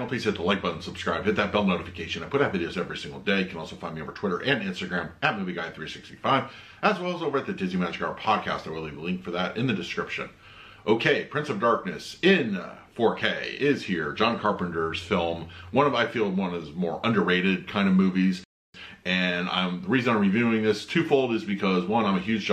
please hit the like button, subscribe, hit that bell notification. I put out videos every single day. You can also find me over Twitter and Instagram at Movie Guy 365 as well as over at the Disney Magic Hour podcast. I will leave a link for that in the description. Okay, Prince of Darkness in 4K uh, is here. John Carpenter's film, one of I feel one of his more underrated kind of movies. And I'm the reason I'm reviewing this twofold is because one, I'm a huge